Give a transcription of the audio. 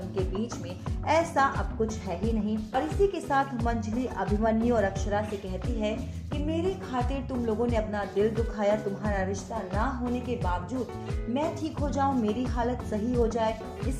उनके बीच में ऐसा अब कुछ है ही नहीं और इसी के साथ मंजली अभिमन्यु और अक्षरा से कहती है कि मेरी खातिर तुम लोगों ने अपना दिल दुखाया तुम्हारा रिश्ता ना होने के बावजूद मैं ठीक हो जाऊं मेरी हालत सही हो जाए